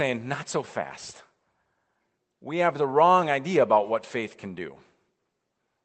saying, not so fast. We have the wrong idea about what faith can do.